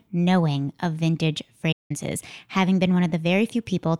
knowing of vintage fragrances, having been one of the very few people